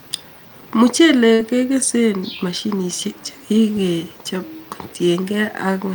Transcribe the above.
Muchelek kekese mashinisiek chekikechop kotienkee ak